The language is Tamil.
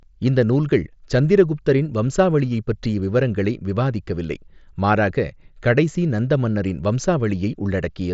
இந்த நூல்கள் சந்திரகுப்தரின் வம்சாவளியைப் பற்றிய விவரங்களை விவாதிக்கவில்லை, மாறாக கடைசி நந்த மன்னரின் வம்சாவளியை உள்ளடக்கியது.